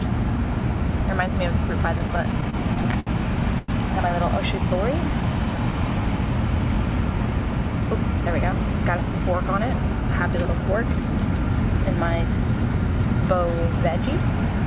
It reminds me of fruit by the foot. And my little oshibori got a spork on it, a happy little spork, and my bow veggie.